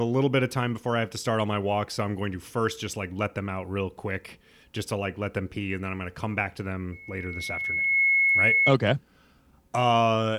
a little bit of time before I have to start on my walk, so I'm going to first just like let them out real quick, just to like let them pee, and then I'm going to come back to them later this afternoon, right? Okay. Uh,